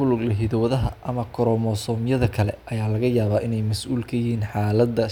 lug leh hiddo-wadaha ama koromosoomyada kale ayaa laga yaabaa inay mas'uul ka yihiin xaaladda